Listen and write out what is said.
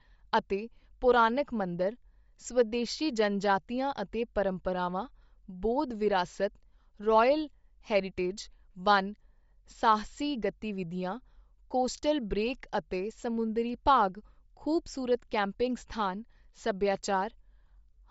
ਅਤੇ ਪੌਰਾਣਿਕ ਮੰਦਰ, ਸਵਦੇਸ਼ੀ ਜਨਜਾਤੀਆਂ ਅਤੇ ਪਰੰਪਰਾਵਾਂ, ਬੌਧ ਵਿਰਾਸਤ, ਰੌਇਲ ਹੈਰੀਟੇਜ, ਵਣ, ਸਾਹਸੀ ਗਤੀਵਿਧੀਆਂ, ਕੋਸਟਲ ਬਰੇਕ ਅਤੇ ਸਮੁੰਦਰੀ ਭਾਗ, ਖੂਬਸੂਰਤ ਕੈਂਪਿੰਗ ਸਥਾਨ, ਸੱਭਿਆਚਾਰ,